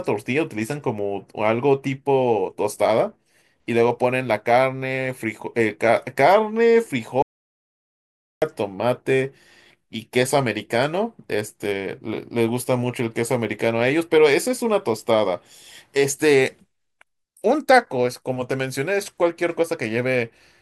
tortilla, utilizan como algo tipo tostada y luego ponen la carne, frijo- eh, ca- carne, frijol, tomate y queso americano. Este, le- les gusta mucho el queso americano a ellos, pero esa es una tostada. Este, un taco es, como te mencioné, es cualquier cosa que lleve